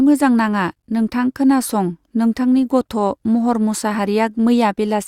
मोजां नाङा नोंथां खोनासं नोंथांनि गथः महर मुसाहारिया मैया